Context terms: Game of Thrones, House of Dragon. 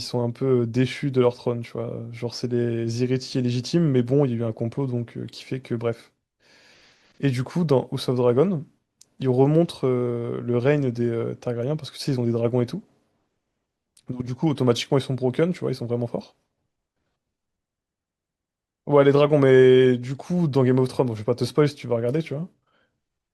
sont un peu euh, déchus de leur trône, tu vois. Genre, c'est les héritiers légitimes, mais bon, il y a eu un complot, donc euh, qui fait que, bref. Et du coup, dans House of Dragon, ils remontrent euh, le règne des euh, Targaryens, parce que tu sais, ils ont des dragons et tout. Donc, du coup, automatiquement, ils sont broken, tu vois, ils sont vraiment forts. Ouais, les dragons, mais du coup, dans Game of Thrones, bon, je vais pas te spoil si tu vas regarder, tu vois.